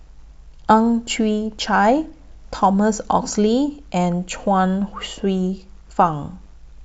Ang Chwee Chai Thomas Oxley and Chuang Hsueh Fang